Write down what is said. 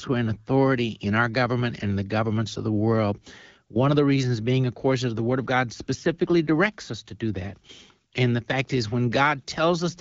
who are in authority in our government and the governments of the world. One of the reasons being, of course, is the Word of God specifically directs us to do that. And the fact is, when God tells us to